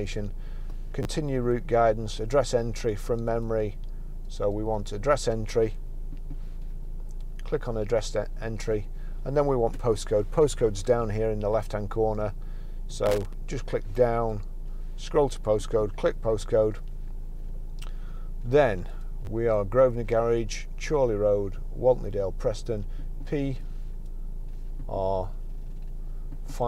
continue route guidance, address entry from memory. So we want address entry. Click on address entry and then we want postcode. Postcode's down here in the left-hand corner. So just click down, scroll to postcode, click postcode. Then we are Grosvenor Garage, Chorley Road, Walton-le-Dale, Preston, P R